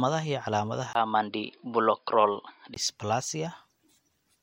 calaamadaha iyo calaamadaha Mandibuloacral dysplasia?